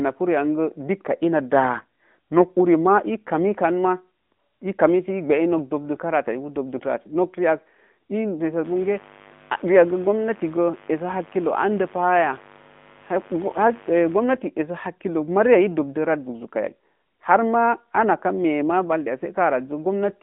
na pu rii ari gə dikka ina də nok uri mə ii kami kan man i kami sə bəə ii nok dob duka rata ipu dobduk rə at ina des az bonge riak gə gomnati gə essə hakilo an pəya, gomnati essə hakilo mari ya ii dobdo rat zuk zuk ai, har mə ankə mee mə baldei ya tekka arai roo gomnati.